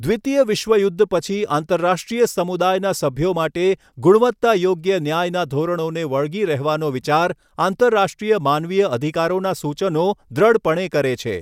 દ્વિતીય વિશ્વ યુદ્ધ પછી આંતરરાષ્ટ્રીય સમુદાયના સભ્યો માટે ગુણવત્તા યોગ્ય ન્યાયના ધોરણોને વળગી રહેવાનો વિચાર આંતરરાષ્ટ્રીય માનવીય અધિકારોના સૂચનો દૃઢપણે કરે છે.